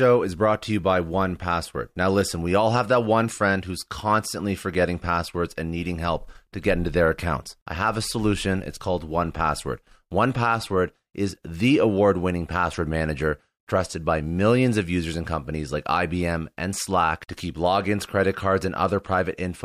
show is brought to you by 1Password now listen we all have that one friend who's constantly forgetting passwords and needing help to get into their accounts i have a solution it's called 1Password one password is the award-winning password manager trusted by millions of users and companies like ibm and slack to keep logins credit cards and other private info